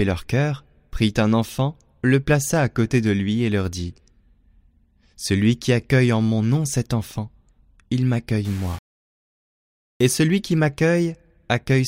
leur cœur, prit un enfant, le plaça à côté de lui et leur dit Celui qui accueille en mon nom cet enfant, il m'accueille moi. Et celui qui m'accueille, accueille